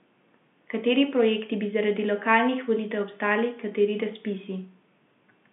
Kateri projekti bi zaradi lokalnih volitev obstali, kateri razpisi?